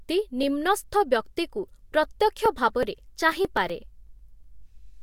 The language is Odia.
ନିମ୍ନସ୍ଥ ବ୍ୟକ୍ତିକୁ ପ୍ରତ୍ୟକ୍ଷଭାବରେ ଚାହିଁପାରେ ।